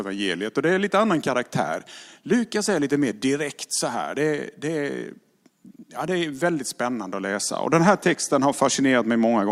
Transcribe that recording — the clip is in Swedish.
evangeliet. och det är lite annan karaktär. Lukas är lite mer direkt så här. Det, det, ja, det är väldigt spännande att läsa och den här texten har fascinerat mig många